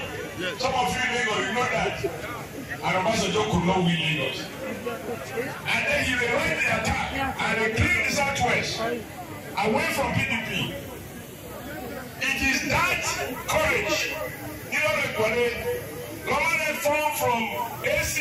Some of you Lagos, you know that. and Obasanjo could not win Lagos. And then he led the attack and he cleaned the southwest away from PDP It is that courage Nílọ́rọ̀ Ìgbọ̀lẹ̀ lọ́mọdé fún from AC